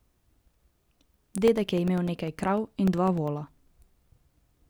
Dedek je imel nekaj krav in dva vola.